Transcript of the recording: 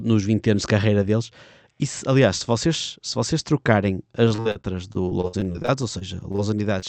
nos 20 anos de carreira deles. E se, aliás, se vocês, se vocês trocarem as letras do Los Unidades, ou seja, Los Unidades